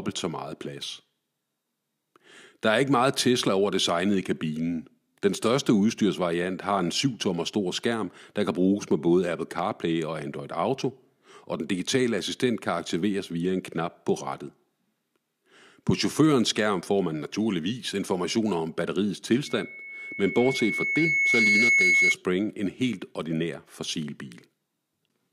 dobbelt så meget plads. Der er ikke meget Tesla over designet i kabinen. Den største udstyrsvariant har en 7-tommer stor skærm, der kan bruges med både Apple CarPlay og Android Auto, og den digitale assistent kan aktiveres via en knap på rattet. På chaufførens skærm får man naturligvis informationer om batteriets tilstand, men bortset fra det, så ligner Dacia Spring en helt ordinær fossilbil.